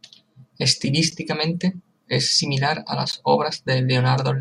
Estilísticamente, es similar a las obras de Leonardo